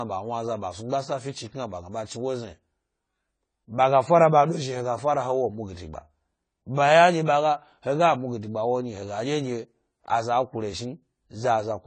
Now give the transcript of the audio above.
ɓa wna aza bas nu gbasa fi e chnikna ɓa chni wo ge n. ɓa ga fara ɓa co zhi he ga fara he gidi gba wo, he ɛye-ɛye aa kureshim zaza ga